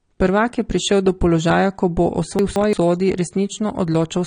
Prvak je prišel do položaja, ko bo o svoji usodi resnično odločal